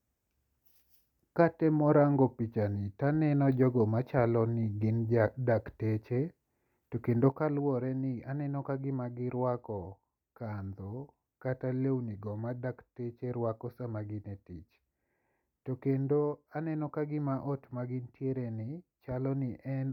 Katemo rango pichani taneno jogo machalo ni gin dakteche to kendo kaluwore ni aneno ka gima girwako kandho kata lweni go ma dakteche rwako sama gin e tich. To kendo aneno ka gima ot ma gintiere ni chalo ni en